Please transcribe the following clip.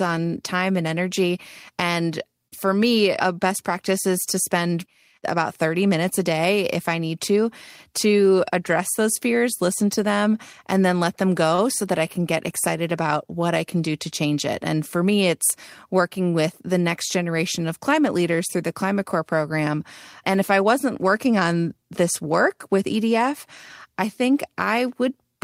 on time and energy. And for me, a best practice is to spend about 30 minutes a day if I need to, to address those fears, listen to them, and then let them go so that I can get excited about what I can do to change it. And for me, it's working with the next generation of climate leaders through the Climate Corps program. And if I wasn't working on this work with EDF, I think I would